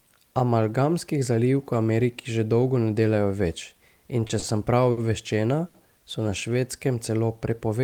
Amalgamskih zalivk v Ameriki že dolgo ne delajo več in če sem prav obveščena, so na Švedskem celo